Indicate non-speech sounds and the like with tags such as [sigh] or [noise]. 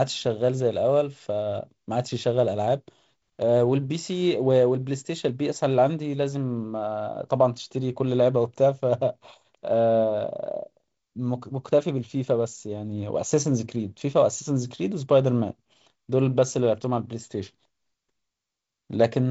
عادش شغال زي الأول فما عادش يشغل ألعاب آه والبي سي و- والبلاي ستيشن البي اس اللي عندي لازم آه طبعا تشتري كل لعبة وبتاع ف [laughs] آه مك- مكتفي بالفيفا بس يعني واساسنز كريد فيفا واساسنز كريد وسبايدر مان دول بس اللي لعبتهم على البلاي ستيشن لكن